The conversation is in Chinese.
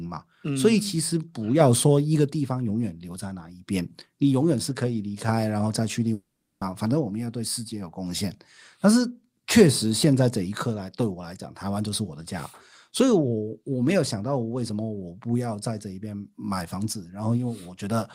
嘛，所以其实不要说一个地方永远留在哪一边，你永远是可以离开，然后再去另方。反正我们要对世界有贡献。但是确实，现在这一刻来对我来讲，台湾就是我的家，所以我我没有想到我为什么我不要在这一边买房子，然后因为我觉得